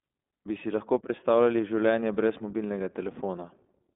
Bi si lahko predstavljali življenje brez mobilnega telefona?